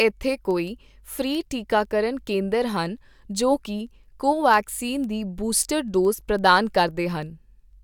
ਇੱਥੇ ਕੋਈ ਫ੍ਰੀ ਟੀਕਾਕਰਨ ਕੇਂਦਰ ਹਨ ਜੋ, ਕਿ ਕੋਵੈਕਸਿਨ ਦੀ ਬੂਸਟਰ ਡੋਜ਼ ਪ੍ਰਦਾਨ ਕਰਦੇ ਹਨ?